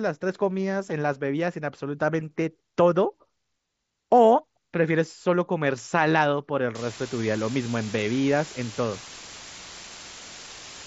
las tres comidas, en las bebidas, en absolutamente todo? ¿O prefieres solo comer salado por el resto de tu vida? Lo mismo en bebidas, en todo.